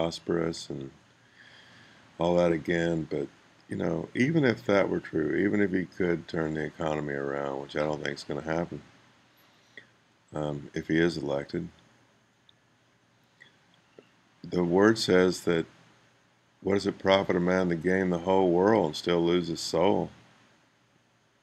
prosperous and all that again. But you know, even if that were true, even if he could turn the economy around, which I don't think is going to happen, um, if he is elected, the word says that what does it profit a man to gain the whole world and still lose his soul?